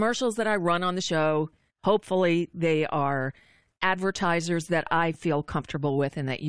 commercials that I run on the show, hopefully they are advertisers that I feel comfortable with and that you